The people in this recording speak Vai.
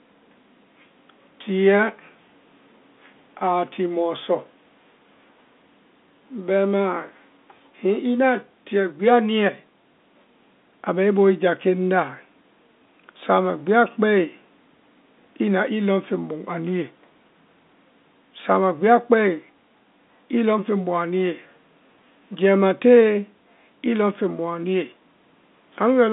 teyɛɛ aa timɔɔ sɔ bɛimã hiŋí i naã teyɛ gbi la niɛ, a bɛ i boo i já keŋ dnáa, sáama gbi a kpɛe i na i lɔŋ feŋ bɔŋ anu ye. sáama gbi a kpɛe i lɔŋ feŋ bɔŋ anu ye, jɛima tee, amu i bɛ